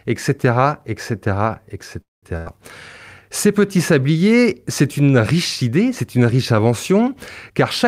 etc., etc., etc. Ces petits sabliers, c'est une riche idée, c'est une riche invention, car chaque